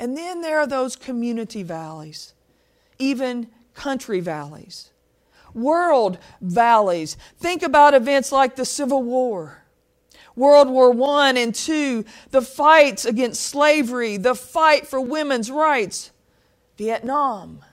And then there are those community valleys, even country valleys, world valleys. Think about events like the Civil War World War I and II, the fights against slavery, the fight for women's rights, Vietnam,